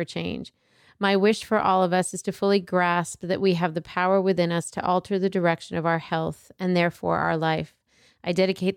change. My wish for all of us is to fully grasp that we have the power within us to alter the direction of our health and therefore our life. I dedicate